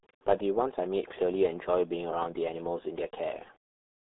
but the ones I meet clearly enjoy being around the animals in their care